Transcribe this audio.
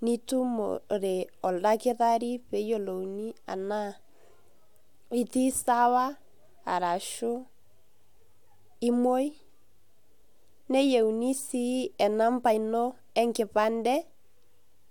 nitumo te oldakitari peeyiolouni anaa itii sawa arashu imoi, neyeuni sii enamba ino enkipande